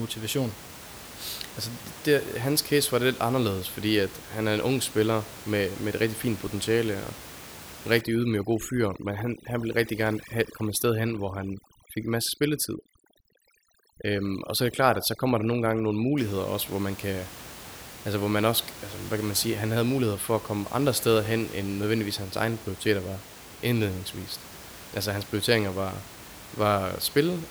motivation? Altså, det, det, hans case var det lidt anderledes, fordi at han er en ung spiller med, med et rigtig fint potentiale og en rigtig ydmyg og god fyr, men han, han ville rigtig gerne have, komme et sted hen, hvor han fik en masse spilletid. Øhm, og så er det klart, at så kommer der nogle gange nogle muligheder også, hvor man kan Altså hvor man også, altså, hvad kan man sige, han havde muligheder for at komme andre steder hen, end nødvendigvis hans egne prioriteter var indledningsvis. Altså hans prioriteringer var, var spil,